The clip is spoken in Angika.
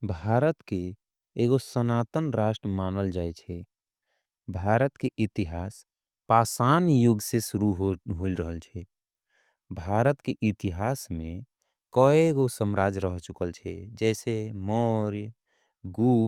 भारत के एक गो सनातन राष्ट्र मनाल जाल रहल छे। भारत के इतिहास पाषाण युग से शुरू होल रहल छे। भारत के इतिहास में कई गो सम्राज्य रहल चूकल है। जैसे मौर्य गुप्त